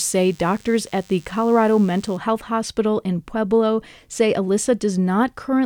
say doctors at the Colorado Mental Health Hospital in Pueblo say Alissa does not currently